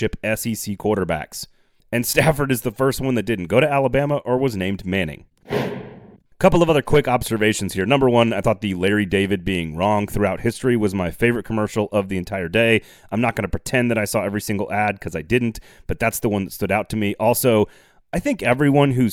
SEC quarterbacks and Stafford is the first one that didn't go to Alabama or was named Manning. Couple of other quick observations here. Number one, I thought the Larry David being wrong throughout history was my favorite commercial of the entire day. I'm not going to pretend that I saw every single ad because I didn't, but that's the one that stood out to me. Also, I think everyone who's